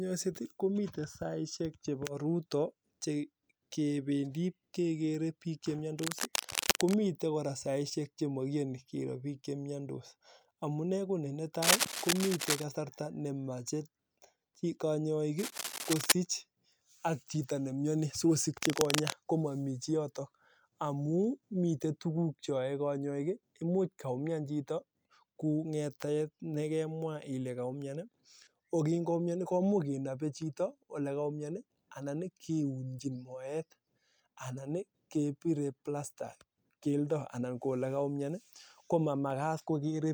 kasarta nemeche konyoik ii kosich ak chito nemnyonii sikosikchi konyaa amuu mitei tuguk cheae konyoik kou ng'etet noo kaumnyani komuch kenabee chito anan kiunjin moet ko mamakat kokeree